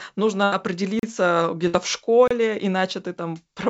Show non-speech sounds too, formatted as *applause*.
нужно определиться где-то в школе, иначе ты там *laughs*